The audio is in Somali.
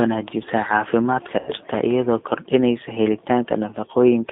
wanaajisaa caafimaadka dhirta iyadoo kordhinaysa helitaanka nafaqooyinka